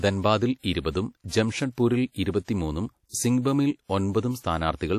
ധൻബാദിൽ ഇരുപതും, ജംഷഡ്പൂരിൽ ഇരുപത്തിമൂന്നും, സിങ്ബമിൽ ഒൻപതും സ്ഥാനാർത്ഥികൾ